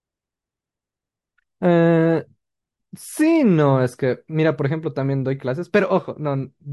Eh, Sí, no, es que, mira, por ejemplo, también doy clases, pero ojo, no, n- doy